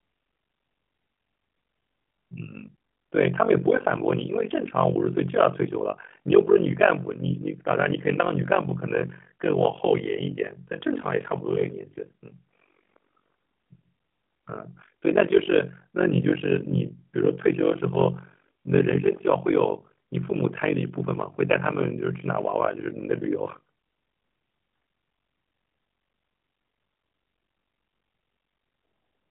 嗯，对，他们也不会反驳你，因为正常五十岁就要退休了，你又不是女干部，你你打算你肯定当个女干部可能更往后延一点，但正常也差不多这个年纪，嗯嗯，对，那就是那你就是你，比如说退休的时候，你的人生计划会有你父母参与的一部分嘛，会带他们就是去哪玩玩，就是你的旅游，